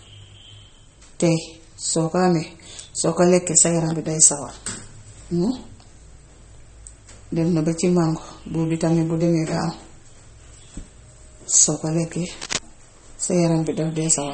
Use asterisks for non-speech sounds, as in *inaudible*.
te soo ko amee, soo ko lekkee sa yaraw wi day sawor *unintelligible* dem na ba si maango. Boobu tamit bu demee ba am, soo ko lekkee, sa yaram bi daf dee sawar,